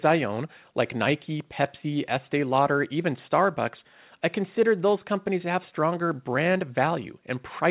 I own, like Nike, Pepsi, Estee Lauder, even Starbucks, I considered those companies to have stronger brand value and pricing